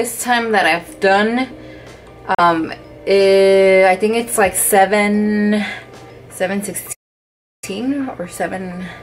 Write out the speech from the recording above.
time that I've done um, it, I think it's like 7, 716 or